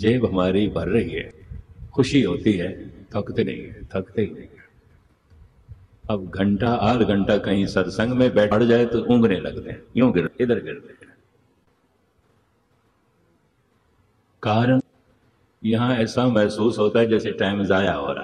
जेब हमारी भर रही है खुशी होती है थकते नहीं है थकते ही नहीं अब घंटा आध घंटा कहीं सत्संग में बैठना पड़ जाए तो उंगने लगते हैं यूं गिरते इधर गिरते हैं कारण यहां ऐसा महसूस होता है जैसे टाइम जाया हो